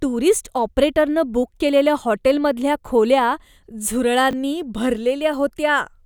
Tourist ऑपरेटरनं book केलेल्या हॉटेलमधल्या खोल्या झुरळांनी भरलेल्या होत्या.